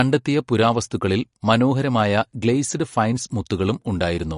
കണ്ടെത്തിയ പുരാവസ്തുക്കളിൽ മനോഹരമായ ഗ്ലേസ്ഡ് ഫൈൻസ് മുത്തുകളും ഉണ്ടായിരുന്നു.